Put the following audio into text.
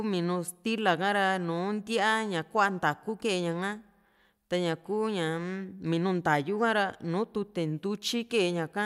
minu stila ha´ra nùù ntíaa ña kua ntaa´ku kee ña ha taña kuu minu nta´yu kara nùù tute ntutyi kee